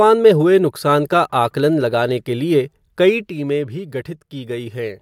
में हुए नुक़सान का आकलन लगाने के लिए, कई टीमें भी गठित की गई हैं.